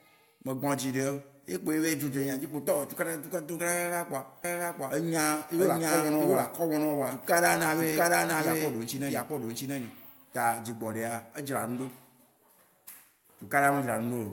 Me gbɔ̃ dzi ɖɛo. Ye kpo avayi dzro dze enya dzi kpo tɔ tukaɖa tukaɖa kaka kpoa, enyaa dzo le akɔ me ná wò vɔa, tukaɖa na be me te dza kpɔ ɖo ŋuti ne enya oo. Ta dzi gbɔ̃ ɖɛa, edzra na nu ɖo. Tukaɖa me dzra na nu ɖo o